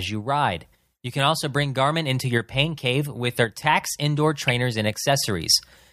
you ride. You can also bring Garmin into your pain cave with their Tacx indoor trainers and accessories.